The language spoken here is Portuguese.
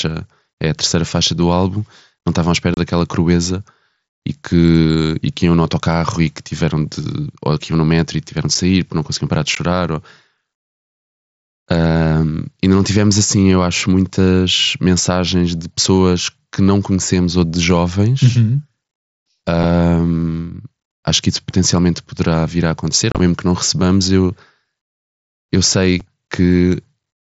É a terceira faixa do álbum, não estavam à espera daquela crueza e que, e que iam no autocarro e que tiveram de. ou que iam no metro e tiveram de sair porque não conseguiam parar de chorar. Ou, uh, ainda não tivemos assim, eu acho, muitas mensagens de pessoas que não conhecemos ou de jovens. Uhum. Uh, acho que isso potencialmente poderá vir a acontecer, ao mesmo que não recebamos, eu, eu sei que,